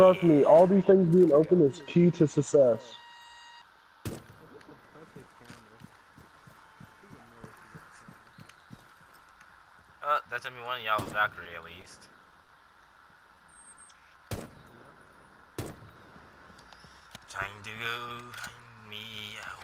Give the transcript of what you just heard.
Trust me, all these things being open is key to success. Uh, that's M1 of you Yellow Valkyrie